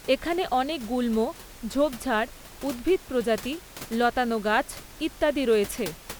এখানে অনেক গুল্ম, ঝোপঝাড়, উদ্ভিদ প্রজাতি, লতানো গাছ ইত্যাদি রয়েছে।